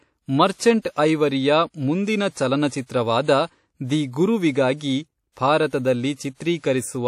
ಮರ್ಚೆಂಟ್ ಐವರಿಯ ಮುಂದಿನ ಚಲನಚಿತ್ರವಾದ "ದಿ ಗುರು"ವಿಗಾಗಿ ಭಾರತದಲ್ಲಿ ಚಿತ್ರೀಕರಿಸುವ